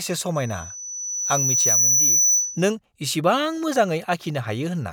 एसे समायना! आं मिथियामोन दि नों इसिबां मोजाङै आखिनो हायो होनना!